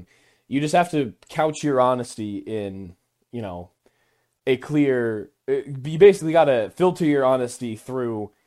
You just have to couch your honesty in, you know, a clear, uh, you basically got to filter your honesty through